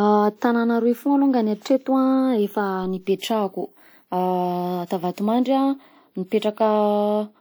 Tagnàna roy foagna alongany hatreto efa nipetrahako, ta Vatomandry a nipetraka